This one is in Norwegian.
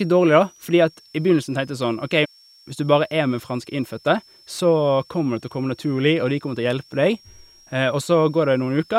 dårlig, da, fordi at i begynnelsen tenkte jeg sånn OK hvis du bare er med franske innfødte, så kommer det til å komme naturlig, og de kommer til å hjelpe deg, og så går det noen uker,